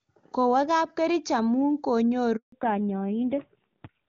kowo kapkerich amut konyoru kanyoindet